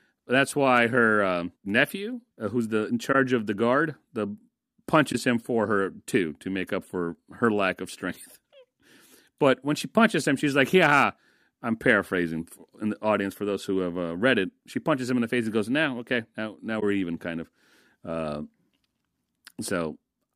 That's why her uh, nephew, uh, who's the in charge of the guard, the punches him for her too to make up for her lack of strength. but when she punches him, she's like, "Yeah." Ha. I'm paraphrasing in the audience for those who have uh, read it. She punches him in the face and goes, "Now, okay, now, now we're even." Kind of. Uh, so